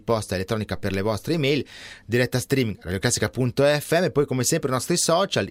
posta elettronica per le vostre email, diretta streaming, radioclassica.fm, poi come sempre i nostri social,